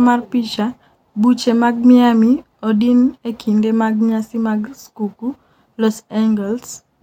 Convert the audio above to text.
mar picha, buche mag Miami odin e kinde mag nyasi mag skuukuu, Los Angeles